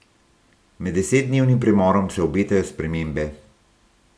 Med desetdnevnim premorom se obetajo spremembe.